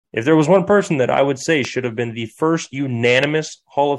If there was one person that I would say should have been the first unanimous Hall of